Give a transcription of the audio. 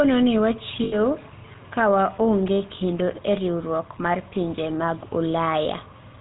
kawuononi wachiewo ka waonge kendo e riwruok mar pinje mag Ulaya.